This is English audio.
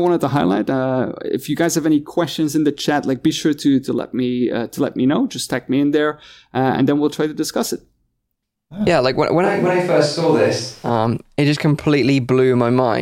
wanted to highlight. Uh, if you guys have any questions in the chat, like be sure to to let me uh, to let me know. Just tag me in there, uh, and then we'll try to discuss it. Yeah, like when, when I when I first saw this, um, it just completely blew my mind,